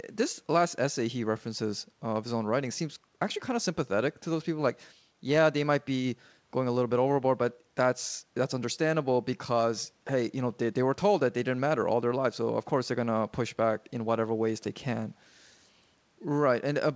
this last essay he references uh, of his own writing seems actually kind of sympathetic to those people. Like, yeah, they might be going a little bit overboard, but that's that's understandable because hey, you know, they, they were told that they didn't matter all their lives, so of course they're gonna push back in whatever ways they can. Right, and uh,